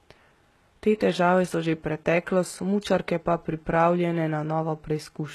Te težave so že preteklost, smučarke pa pripravljene na novo preizkušnjo.